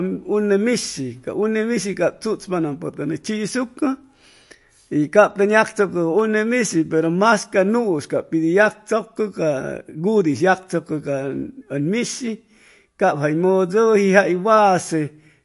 une mishi ca une mishi cap chuchpanampʉ tʉn chisucʉ y cap tʉn yagchʉcʉ unemishi pero mas ca nuus cap pid hʉy yagchʉcʉ ca gudu yagchʉcʉ ca ʉn mishi cap jay mʉdʉi jay wase